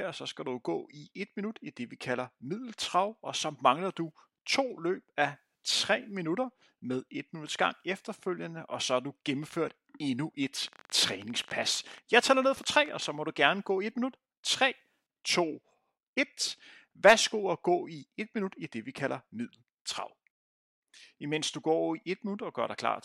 her, så skal du gå i 1 minut i det, vi kalder middeltrav, og så mangler du to løb af 3 minutter med 1 minuts gang efterfølgende, og så har du gennemført endnu et træningspas. Jeg tæller ned for 3, og så må du gerne gå 1 minut. 3, 2, 1. Værsgo at gå i 1 minut i det, vi kalder middeltrav imens du går i et minut og gør dig klar